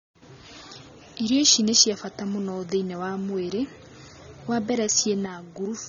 Irio ici nĩ cia bata mũno thĩinĩ wa mwĩrĩ, wa mbere ciĩ na ngurubu